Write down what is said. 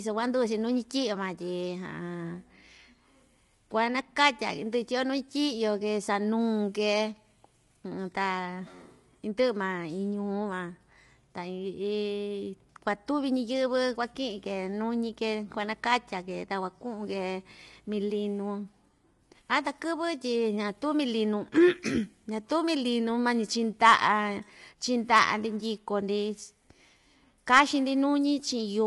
kuanduu‑chi nuñi tyi'yo van tyi kuanakatya‑ke ndɨ'ɨ tyi'yo nuñi tyi'yo‑ke sa‑nuu‑ke ta indɨ'ɨ maa iin ñuu van ta ii iin kuatuví ñiyɨ́vɨ kuaki'in‑ke nuñi‑ke kuanakatya‑ke ta kuaku'un‑ke milinu a takɨ́vɨ tyi ñatu milinu ñatuu milinu mañi chi'in nda'a chi'in nda'a‑ndi ndyiko‑ndi kaxin‑ndi nuñi chi'in